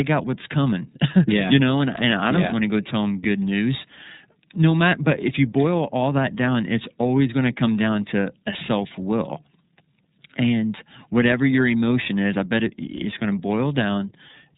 got what's coming. Yeah. you know, and, and I don't yeah. want to go tell them good news. No matter, but if you boil all that down, it's always going to come down to a self will. And whatever your emotion is, I bet it, it's going to boil down